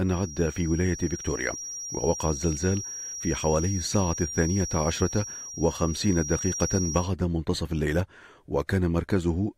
عدة في ولاية فيكتوريا ووقع الزلزال في حوالي الساعة الثانية عشرة وخمسين دقيقة بعد منتصف الليلة وكان مركزه